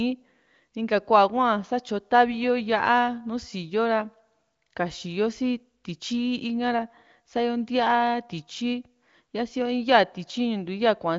inka kuaa hua satyo ta´vi yo yá´a nùù síyoo ra kaxi yuo si tityi i´i ha´ra sayo ntíaa tityi yasi yaa tityi ñuu ntiu ya kuaa